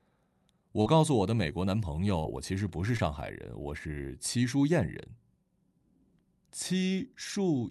我告诉我的美国男朋友，我其实不是上海人，我是七树燕人。七树